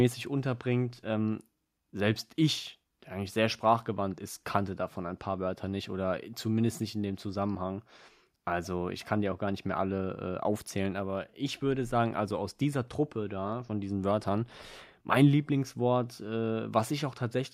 unterbringt. Ähm, selbst ich, eigentlich sehr sprachgewandt ist, kannte davon ein paar Wörter nicht oder zumindest nicht in dem Zusammenhang. Also ich kann die auch gar nicht mehr alle äh, aufzählen, aber ich würde sagen, also aus dieser Truppe da, von diesen Wörtern, mein Lieblingswort, äh, was ich auch tatsächlich